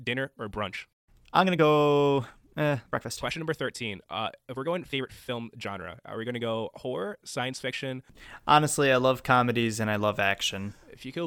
dinner, or brunch? I'm gonna go uh, breakfast. Question number 13. Uh, if we're going favorite film genre, are we going to go horror, science fiction? Honestly, I love comedies and I love action. If you could